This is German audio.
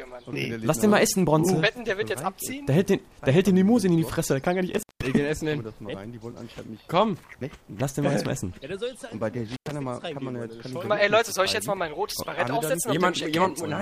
Nee, okay, lass den mal essen, Bronze. Uh, oh, Betten, der wird jetzt abziehen. Der hält den, da hält den die in die Fresse, der kann gar nicht den essen den. Komm, lass den mal äh. erstmal essen. Ja, der soll und bei der Sieg kann, mal, kann man jetzt... Kann mal, ey Leute, soll ich jetzt mal mein rotes Barett ah, aufsetzen? Jemand, jemand, nein,